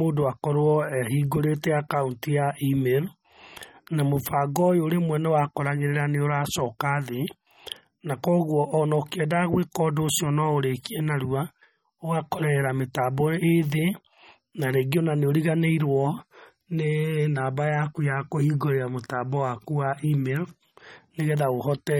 mũndũ akorwo ehingũrĩte akaunti ya emirũ, na mũbango ũyũ rĩmwe nĩwakoragĩrĩra nĩũracoka thĩ, na kogwo ono ũkĩendaga gwĩka ũndũ ũcio na ũũrĩkie narua, ũgakorera mĩtambo ĩ thĩ na rĩngĩ nĩũriganĩirwo nĩ namba yaku ya kũhingũrĩra mũtambo waku wa emirũ, nĩgetha ũhote